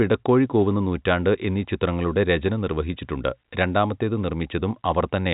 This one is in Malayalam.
പിടക്കോഴി കൂവുന്ന നൂറ്റണ്ട് എന്നീ ചിത്രങ്ങളുടെ രചന നിർവ്വഹിച്ചിട്ടുണ്ട്, രണ്ടാമത്തേത് നിർമ്മിച്ചതും അവർ തന്നെയാണ്.